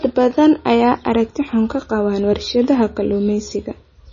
badan ayaa aragti xun ka qaba warshadaha kalluumeysiga.